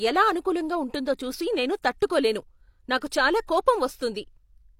ఎలా అనుకూలంగా ఉంటుందో చూసి నేను తట్టుకోలేను, నాకు చాలా కోపం వస్తుంది.